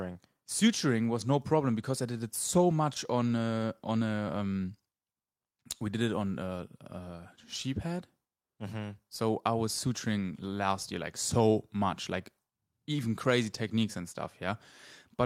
Suturing was no problem because I did it so much on uh, on a. Uh, um, we did it on a, uh, uh, sheep head. Mm -hmm. So I was suturing last year like so much, like even crazy techniques and stuff. Yeah, but